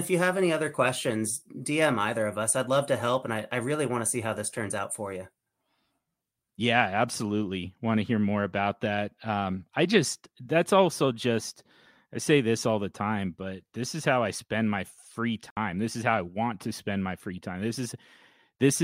if you have any other questions, DM either of us. I'd love to help, and I, I really want to see how this turns out for you. Yeah, absolutely. Want to hear more about that. Um, I just, that's also just, I say this all the time, but this is how I spend my free time. This is how I want to spend my free time. This is, this